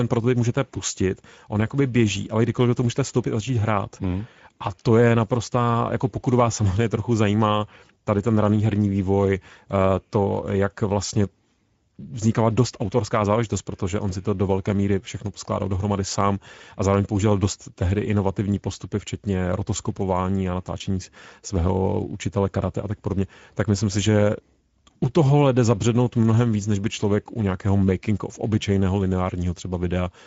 ten prototyp můžete pustit. On jakoby běží, ale kdykoliv do toho můžete vstoupit a začít hrát. Hmm. A to je naprostá, jako pokud vás samozřejmě trochu zajímá tady ten raný herní vývoj, eh, to, jak vlastně vznikala dost autorská záležitost, protože on si to do velké míry všechno poskládal dohromady sám a zároveň používal dost tehdy inovativní postupy, včetně rotoskopování a natáčení svého učitele karate a tak podobně. Tak myslím si, že u toho jde zabřednout mnohem víc, než by člověk u nějakého making of obyčejného lineárního třeba videa